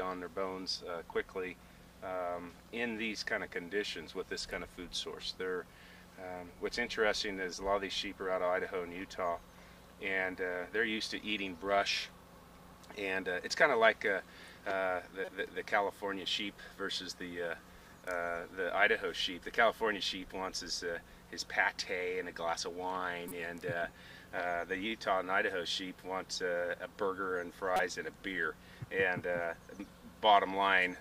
on their bones uh, quickly um, in these kind of conditions with this kind of food source. They're, um, what's interesting is a lot of these sheep are out of Idaho and Utah, and uh, they're used to eating brush, and uh, it's kind of like uh, uh, the, the, the California sheep versus the uh, the Idaho sheep. The California sheep wants his his pate and a glass of wine and uh, the Utah and Idaho sheep wants uh, a burger and fries and a beer. And uh, bottom line,